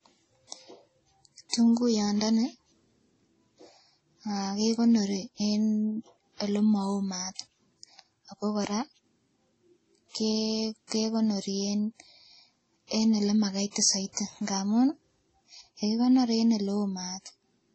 Tunguyondoni aah kekonori en ole moomaat ako Koraa kekonori en ole makaitit souti ngamun nii yekikonaor en Ile omat tii